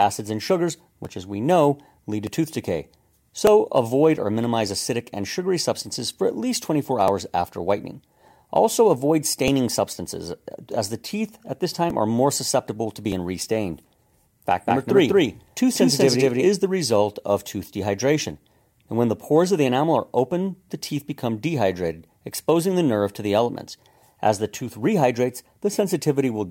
acids and sugars, which, as we know, lead to tooth decay. So, avoid or minimize acidic and sugary substances for at least 24 hours after whitening. Also, avoid staining substances, as the teeth at this time are more susceptible to being restained. Fact number three tooth sensitivity is the result of tooth dehydration and when the pores of the enamel are open, the teeth become dehydrated, exposing the nerve to the elements. As the tooth rehydrates, the sensitivity will